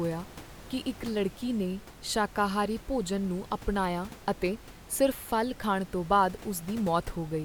ਹੋਇਆ ਕਿ ਇੱਕ ਲੜਕੀ ਨੇ ਸ਼ਾਕਾਹਾਰੀ ਭੋਜਨ ਨੂੰ ਅਪਣਾਇਆ ਅਤੇ ਸਿਰਫ਼ ਫ਼ਲ ਖਾਣ ਤੋਂ ਬਾਅਦ ਉਸ ਦੀ ਮੌਤ ਹੋ ਗਈ।